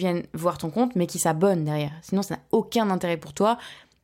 viennent voir ton compte, mais qu'ils s'abonnent derrière. Sinon, ça n'a aucun intérêt pour toi.